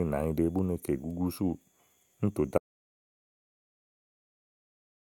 nànyiɖe bú ne kè ìgúgú súù, ù tò dò